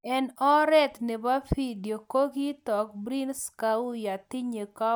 Eng oret nebo video ko kitook Prince kouya tinye